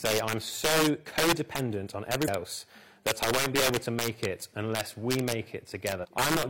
say, I'm so codependent on everybody else that I won't be able to make it unless we make it together. I'm not